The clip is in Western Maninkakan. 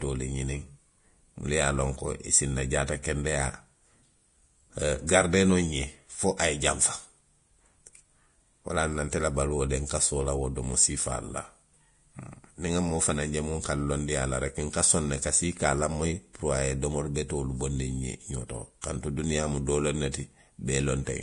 betoolu ňiniŋ, munnu ye a loŋ ko i si nna jaatakendeyaa ee. garidee noo nxe fo a ye janfa. Wolaŋ na nte la baluo de, nka soola wodomo siifaalu la, haa. Uŋ, niŋ nŋa moo fanaŋ je muŋ ka nlonndi a la reki nka soŋ ne parisiko i ka a lamoyi luwaa ye domori betoolu bondi nňe kaatu duniyaa mu doo loŋ ne, bee loŋ nteŋ,